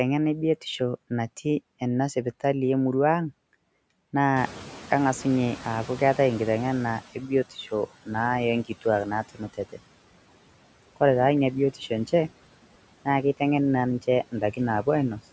enkitengena ebiotisho natii ena sipitali emurruaang naa kengasu ninye aaku keata kitengena ebiotisho naa enkituak naatunutete, kore taa ina biotisho enchee naa keitengeni naa ninche indaki naapo ainos